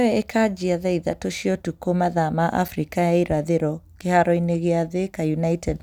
ĩyo ĩkanjia thaa ithatũ cĩa ũtukũ mathaa ma Afrika ya irathĩro kĩharo-inĩ gĩa Thika United